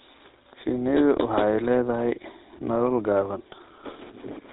Shinnidu waxay leedahay nolol gaaban.